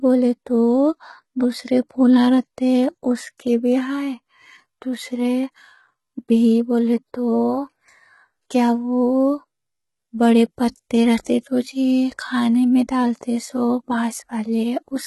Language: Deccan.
بولے تو دوسرے پھولاں رہتے، اس کے بھی ہے۔ دوسرے بھی بولے تو کیا وہ بڑے پتے رہتے تو جی، کھانے میں ڈالتے سو؛ باز والے اس